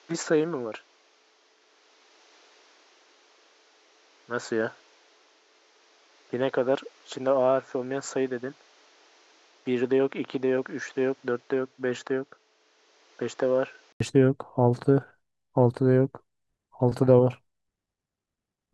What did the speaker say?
bir sayı mı var? Nasıl ya? Bine kadar içinde A harfi olmayan sayı dedin. Birde yok, 2'de yok, üçte yok, dörtte yok, beşte yok. beşte var, beşte yok, 6, altıda yok, altıda var.